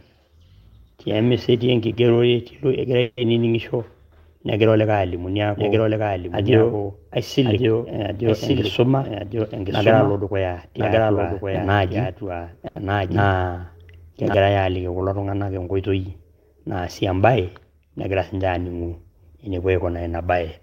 ye emesa etii enkigeroret egira aininingisho negira olikaia alimu neaku ajo aisilig ajo ore enkisuma naa kelo alo dukuya teatua enaaji naa kegirai aaliki kulo tunganak enkoitoi naasie embae nagira sii ninye aaning'u enepo aikunaa ina bae